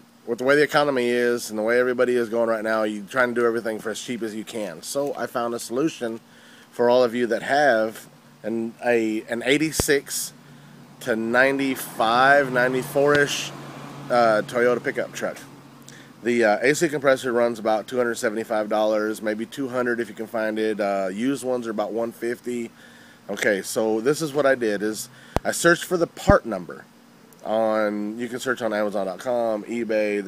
with the way the economy is and the way everybody is going right now, you're trying to do everything for as cheap as you can. So I found a solution for all of you that have an a an 86 to 95, 94 ish uh, Toyota pickup truck. The uh, AC compressor runs about $275, maybe 200 if you can find it. Uh, used ones are about 150. Okay, so this is what I did is I searched for the part number on you can search on amazon.com, eBay,